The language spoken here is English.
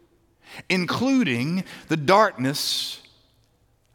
including the darkness